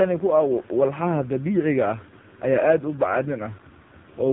qani ku ah walxaha dabiiciga ah ayaa aad u bacrin ah oo